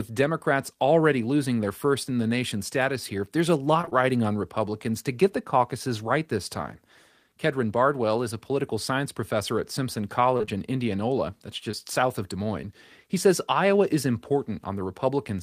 With Democrats already losing their first in the nation status here, there's a lot riding on Republicans to get the caucuses right this time. Kedron Bardwell is a political science professor at Simpson College in Indianola, that's just south of Des Moines. He says Iowa is important on the Republican